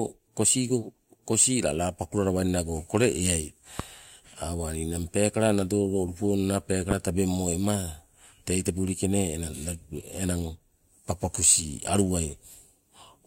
kosiiko, kosii la pakuluwainna go kole eai, ninang peekala tabeng loluponna mo ema tei enang pakupakusi aluwai.